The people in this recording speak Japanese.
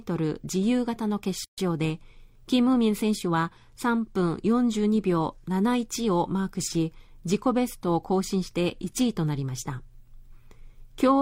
トル自由形の決勝でキム・ミン選手は3分42秒71をマークし、自己ベストを更新して1位となりました。競